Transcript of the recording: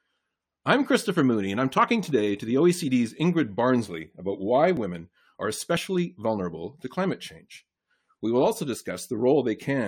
I'm Christopher Mooney, and I'm talking today to the OECD's Ingrid Barnsley about why women are especially vulnerable to climate change. We will also discuss the role they can